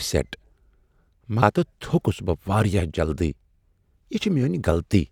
Set, مگر پتہٕ تھوکُس بہٕ واریاہ جلدی۔ یہ چھ میٲنۍ غلطی۔